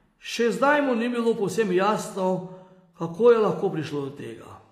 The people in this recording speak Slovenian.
Še zdaj mu ni bilo povsem jasno, kako je lahko prišlo do tega.